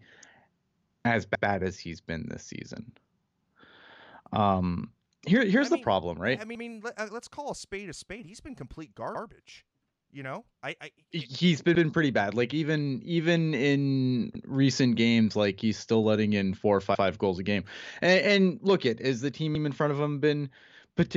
as bad as he's been this season. Um here, here's I the mean, problem, right? I mean, uh, let, us call a spade a spade. He's been complete garbage. You know, I, I he's been pretty bad. Like even even in recent games, like he's still letting in four or five goals a game. And, and look, it is the team in front of him been